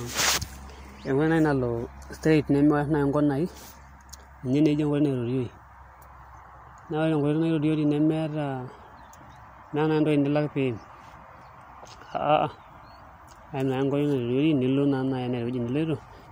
enkoitoi naai nalo straight nemewosh naai nkonaai ninye naa eji enkoitoi naitoriori naa ore enkoitoi naitoriori nemeeta, meeta naai entoki nilak pee iim aaim ake enkoitoi naitoriori naai teneeta ewuei niloito